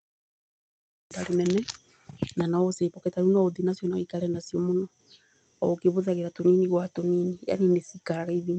tarĩ nene na no ũcikue tarĩu no ũthi nacio na wikare nacio mũno, oũkĩbũthagĩra tũnini gwa tũnini, yani no cikare ihinda